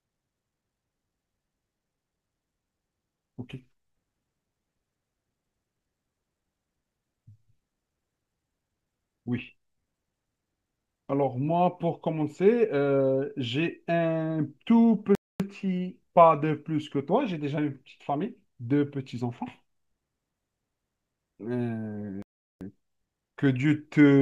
Ok, oui. Alors moi, pour commencer, euh, j'ai un tout petit pas de plus que toi. J'ai déjà une petite famille, deux petits-enfants. Euh, que Dieu te